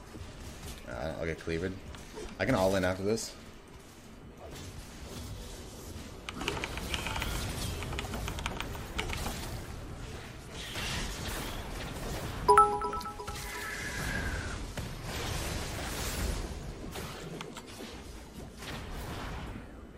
Uh, I'll get cleavered. I can all in after this.